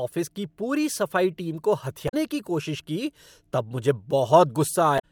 office की पूरी सफाई टीम को हथियाने की कोशिश की तब मुझे बहुत गुस्सा